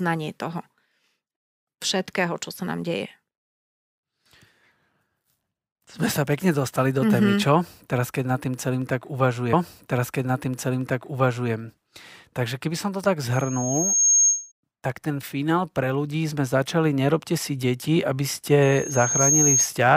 uznanie toho všetkého, čo sa nám deje. Sme sa pekne dostali do témy, mm-hmm. čo? Teraz, keď nad tým celým tak uvažujem. Takže keby som to tak zhrnul, tak ten finál pre ľudí sme začali nerobte si deti, aby ste zachránili vzťah,